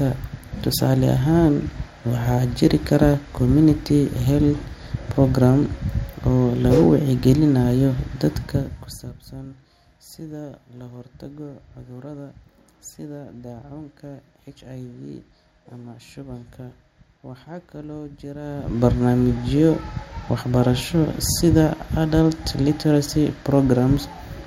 Tusaale ahaan, waxaa jiri kara community health programme oo lagu wacyigelinayo dadka ku saabsan sida loo hortago cudurrada sida daacuunka, HIV/AIDS ama shubanka. Waxaa kaloo jira barnaamijyo waxbarasho sida adult literacy programmes